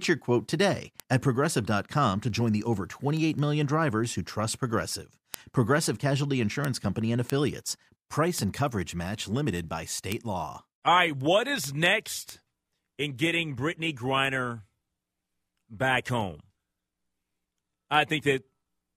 your quote today at progressive.com to join the over 28 million drivers who trust Progressive. Progressive Casualty Insurance Company and Affiliates. Price and coverage match limited by state law. All right, what is next in getting Brittney Griner back home? I think that